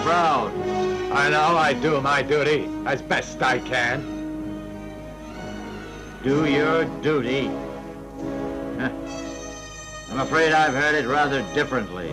proud. I know I do my duty as best I can. Do your duty. I'm afraid I've heard it rather differently.